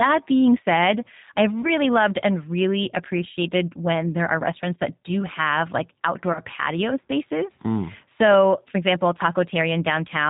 That being said, I've really loved and really appreciated when there are restaurants that do have like outdoor patio spaces. Mm. So, for example, Taco Terry in downtown